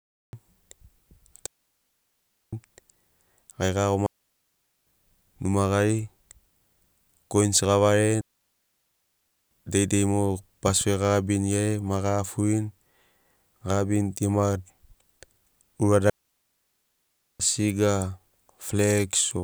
varerini ta gai ga iagomani numa gari koins gavareni deidei mo bas fe ga gabini geri ai ma ga aferini ga gabirini tu gem aura siga flex